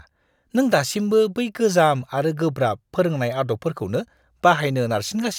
नों दासिमबो बै गोजाम आरो गोब्राब फोरोंनाय आदबफोरखौनो बाहायनो नारसिनगासिनो